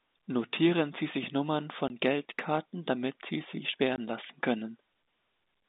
Notieren Sie sich Nummern von Geldkarten, damit sie sie sperren lassen können.